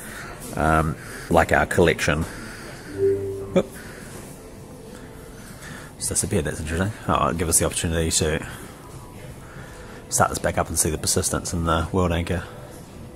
Um, like our collection. Whoop. It's disappeared, that's interesting. Oh, it'll give us the opportunity to Sat this back up and see the persistence in the world anchor.